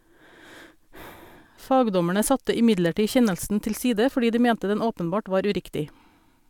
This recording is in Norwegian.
Fagdommerne satte imidlertid kjennelsen tilside, fordi de mente den åpenbart var uriktig.